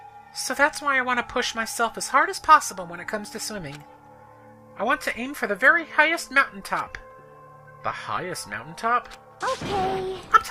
So that's why I want to push myself as hard as possible when it comes to swimming. I want to aim for the very highest mountaintop. The highest mountaintop? Okay. I'm